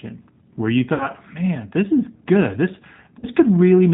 where you thought, man, this is good. This, this could really make